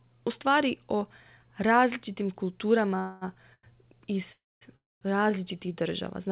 u stvari o različitim kulturama iz različitih država.